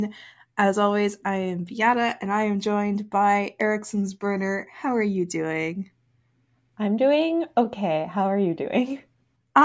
As always, I am Viata, and I am joined by Erickson's Burner. How are you doing? I'm doing okay. How are you doing?